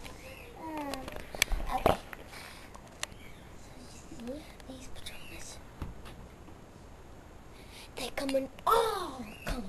Um, okay. So you see these pajamas? They come in all colors.